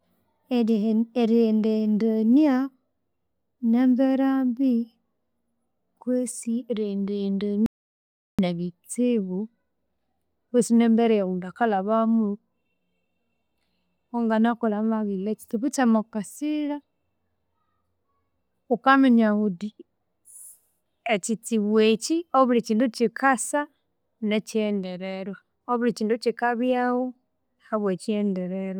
Erihe erighenda ghendania namberambi, kwisi eriyenda yendania nebitsibu, kutsi nembera eyamundu akalhabamo, wanganakolha mwabindi, nekitsibu kyamakwasira wukaminya wuthe, ekyitsibu ekyi obulhikindu kyikasa nekyiyendererwa, obulhikindu kyikabyahu habwakyiyendererwa